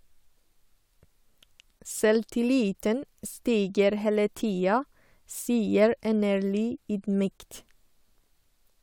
Selvtilliten stiger hele tida, sier Enerly ydmykt.